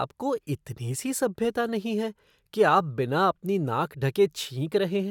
आपको इतनी सी सभ्यता नहीं है कि आप बिना अपनी नाक ढके छींक रहे हैं?